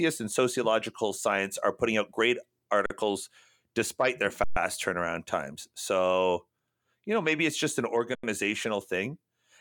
and sociological science are putting out great articles despite their fast turnaround times. So, you know, maybe it's just an organizational thing.